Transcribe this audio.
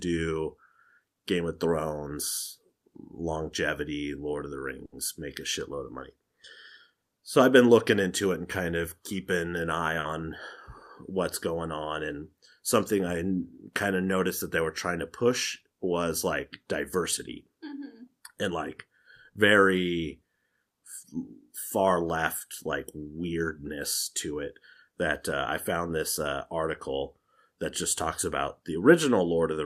do Game of Thrones, longevity, Lord of the Rings, make a shitload of money. So I've been looking into it and kind of keeping an eye on what's going on. And something I kind of noticed that they were trying to push was like diversity mm-hmm. and like very f- far left, like weirdness to it. That uh, I found this uh, article that just talks about the original Lord of the